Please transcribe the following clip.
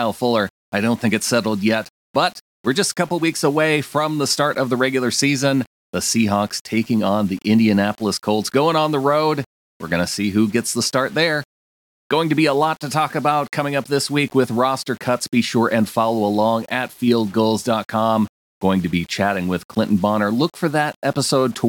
Fuller. I don't think it's settled yet, but we're just a couple weeks away from the start of the regular season. The Seahawks taking on the Indianapolis Colts, going on the road. We're going to see who gets the start there. Going to be a lot to talk about coming up this week with roster cuts. Be sure and follow along at fieldgulls.com. Going to be chatting with Clinton Bonner. Look for that episode